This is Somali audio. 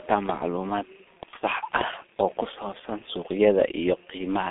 macluumaad sax ah oo ku saabsan suuqyada iyo qiimaha